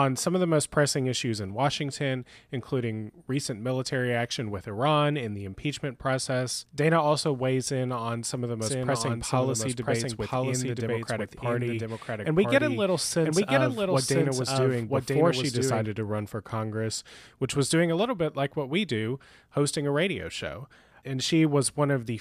on some of the most pressing issues in Washington, including recent military action with Iran and the impeachment process. Dana also weighs in on some of the most pressing policy debates within the Democratic Party. And we get a little sense of what Dana was doing before she decided to run for Congress, which was doing a little bit like what we do, hosting a radio show and she was one of the